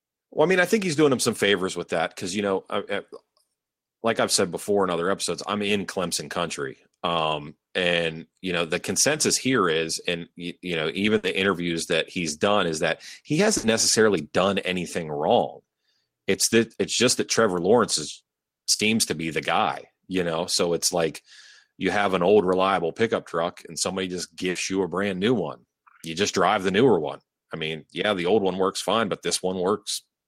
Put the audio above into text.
well, I mean, I think he's doing him some favors with that because you know, I, I, like I've said before in other episodes, I'm in Clemson country. Um, and you know, the consensus here is, and you, you know, even the interviews that he's done is that he hasn't necessarily done anything wrong. It's that it's just that Trevor Lawrence is, seems to be the guy you know so it's like you have an old reliable pickup truck and somebody just gifts you a brand new one you just drive the newer one i mean yeah the old one works fine but this one works